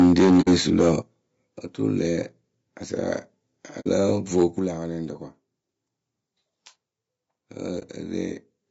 kɨle yɨ su lǝ̈ wǝǝ, oturu ŋlë a sɛ o lóo vo o kuŋ lä wɛlɛŋrǝ kwa., aɖɛ